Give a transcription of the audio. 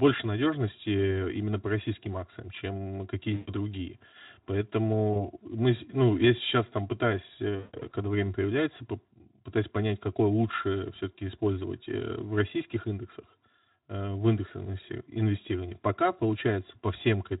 больше надежности именно по российским акциям, чем какие-либо другие. Поэтому мы, ну, я сейчас там пытаюсь, э, когда время появляется, пытаюсь понять, какой лучше все-таки использовать э, в российских индексах, в индексы инвестирования. Пока получается по всем